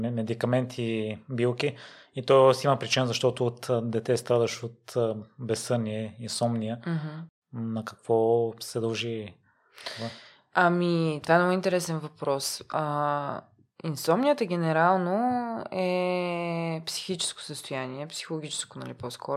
медикаменти, билки. И то си има причина, защото от дете страдаш от безсъние, инсомния. Mm-hmm. На какво се дължи това? Ами, това е много интересен въпрос. А, инсомнията генерално е психическо състояние, психологическо, нали, по-скоро,